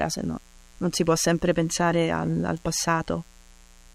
se no non si può sempre pensare al, al passato.